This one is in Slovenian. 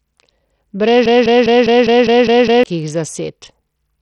Brez velikih zased.